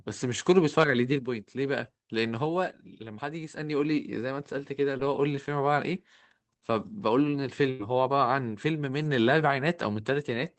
بس مش كله بيتفرج عليه دي البوينت ليه بقى لان هو لما حد يجي يسالني يقول لي زي ما انت سالت كده اللي هو قول لي الفيلم عباره عن ايه فبقول له ان الفيلم هو عباره عن فيلم من الاربعينات او من الثلاثينات